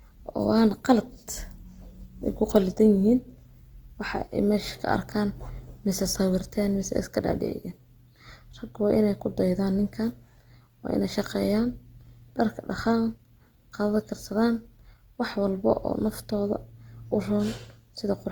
Oo baan qalad ay ku qallatan yihiin? Waxa ay meesh ka arkaan masaasaawirtaan meeska iska dhexeegaan. Rag waana inay ku daydaan in kaan. Waana shaqeeyaan darka dhaqaan. Qaadada kartaan wax walbo oo naftooda u roon sida